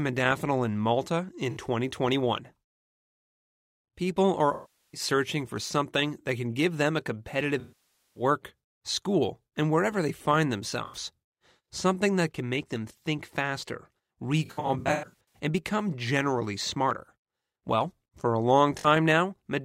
modafinil in Malta in 2021. People are searching for something that can give them a competitive work, school, and wherever they find themselves. Something that can make them think faster, recall better, and become generally smarter. Well, for a long time now,